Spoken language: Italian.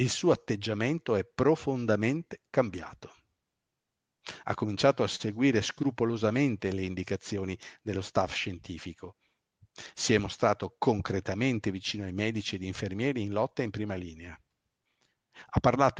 Il suo atteggiamento è profondamente cambiato. Ha cominciato a seguire scrupolosamente le indicazioni dello staff scientifico. Si è mostrato concretamente vicino ai medici ed infermieri in lotta in prima linea. Ha parlato